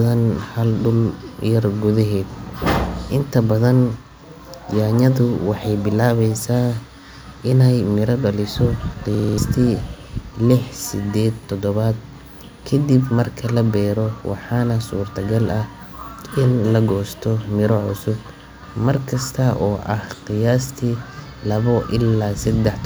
badan, inta badan nyanyadu waxeey bilabeysa inaay mira daliso qayaasti Liz, sedeed, tadabaad, kadib marka la beero waxaana suurta gal ah in la goosto mira cusub, markasta oo ah qayaasti labo ilaa sedex